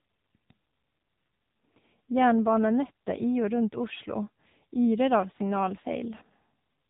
Jernbanenettet i og rundt Oslo yrer av signalfeil.